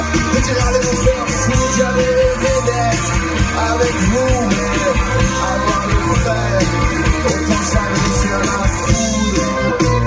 les